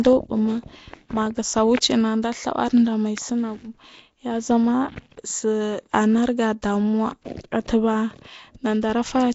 ɗu buuhma magase wuce naga ɗh wardamai sinagu yazama su anarg ɗamuwa gadaba nada fara